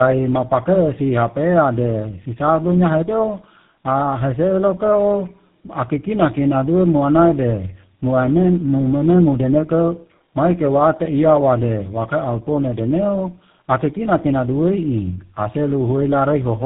lai mapake si hapeaade sisadunya hado heseloke'o kikina kina duwe muanaide muaimin memumemu deneke'o maike wati iyawade wake aupune dene'o akikina kina selu huwei larei